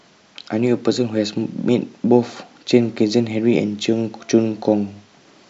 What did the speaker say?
I knew A Person Who has Met Both Chen Kezhan Henri and Cheong Choong Kong